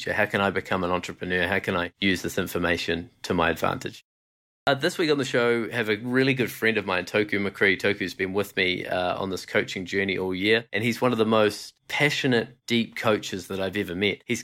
How can I become an entrepreneur? How can I use this information to my advantage? Uh, this week on the show, have a really good friend of mine, Toku McCree. Toku's been with me uh, on this coaching journey all year, and he's one of the most passionate, deep coaches that I've ever met. He's